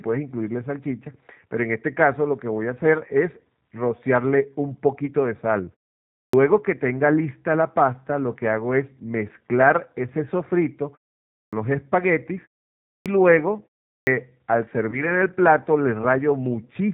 puedes incluirle salchicha. Pero en este caso lo que voy a hacer es rociarle un poquito de sal. Luego que tenga lista la pasta, lo que hago es mezclar ese sofrito con los espaguetis luego eh, al servir en el plato le rayo muchísimo